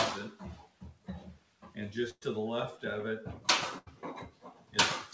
And just to the left of it is the